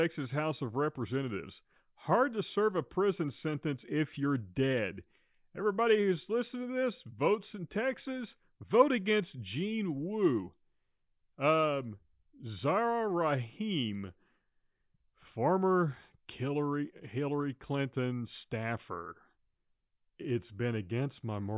Texas House of Representatives. Hard to serve a prison sentence if you're dead. Everybody who's listening to this votes in Texas, vote against Gene Wu. Um, Zara Rahim, former Hillary, Hillary Clinton staffer it's been against my